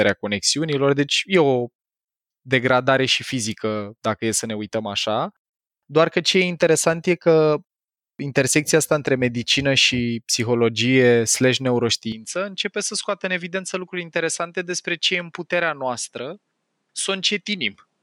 conexiunilor, deci e o degradare și fizică, dacă e să ne uităm așa. Doar că ce e interesant e că intersecția asta între medicină și psihologie slash neuroștiință începe să scoată în evidență lucruri interesante despre ce e în puterea noastră să o încetinim